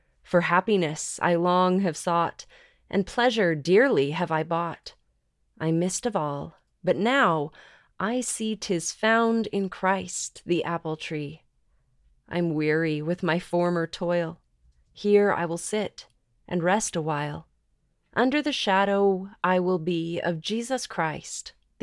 For happiness I long have sought, and pleasure dearly have I bought. I missed of all, but now I see 'tis found in Christ, the apple tree. I'm weary with my former toil. Here I will sit and rest awhile. Under the shadow I will be of Jesus Christ,